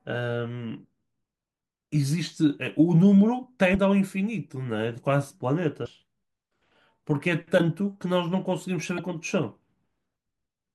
Ahm, existe, eh, o número tende ao infinito, não é? De quase planetas. Porque é tanto que nós não conseguimos saber quantos são.